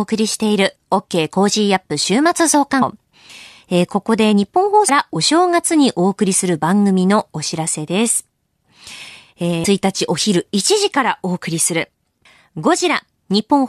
送りしている OK コージーアップ週末増刊号。えー、ここで日本放らお正月にお送りする番組のお知らせです。え1日お昼1時からお送りするゴジラ日本